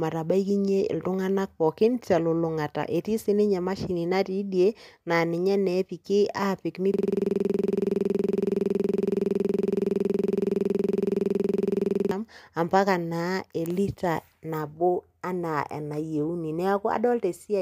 atabaikinye iltung'anak pookin telulung'ata. Etii sininye emashini natiidie naaninye neepiki aapik ampaka naa elita nabo anaa enayeuni. Neaku adolta esiai